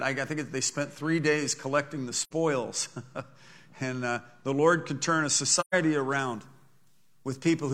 I think they spent three days collecting the spoils. and uh, the Lord could turn a society around with people who